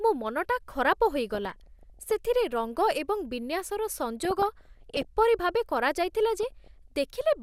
ମୋ ମନଟା ଖରାପ ହୋଇଗଲା। ସେଥିରେ ରଙ୍ଗ ଏବଂ ବିନ୍ୟାସର ସଂଯୋଗ ଏପରି ଭାବେ କରାଯାଇଥିଲା ଯେ ଦେଖିଲେ